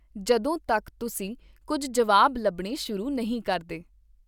ਜਦੋਂ ਤੱਕ ਤੁਸੀਂ ਕੁੱਝ ਜਵਾਬ ਲੱਭਣੇ ਸ਼ੁਰੂ ਨਹੀਂ ਕਰਦੇ ।